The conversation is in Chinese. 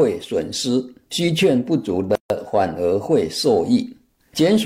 会损失；虚欠不足的，反而会受益。减